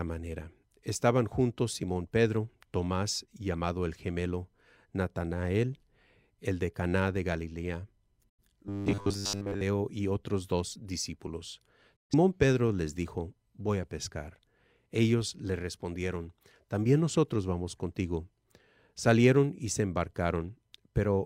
manera. Estaban juntos Simón Pedro, Tomás, llamado el gemelo, Natanael, el de Caná de Galilea, los hijos de Zebedeo y otros dos discípulos. Simón Pedro les dijo, voy a pescar. Ellos le respondieron, también nosotros vamos contigo. Salieron y se embarcaron, pero